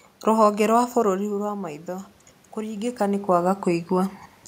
Rũhonge rwa bũrũri rwa maitho, kũringĩka nĩ kwaga kwĩigua.